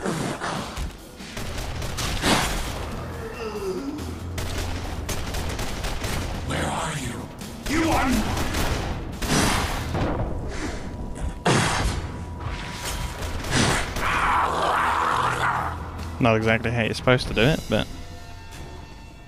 Not exactly how you're supposed to do it, but...